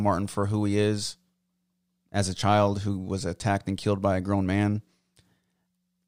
Martin for who he is as a child who was attacked and killed by a grown man,